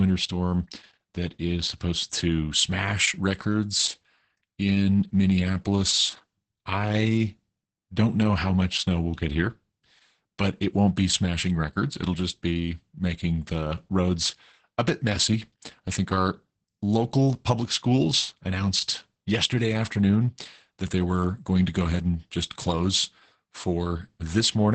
winter storm that is supposed to smash records in Minneapolis. I don't know how much snow we'll get here, but it won't be smashing records. It'll just be making the roads a bit messy. I think our local public schools announced yesterday afternoon that they were going to go ahead and just close for this morning,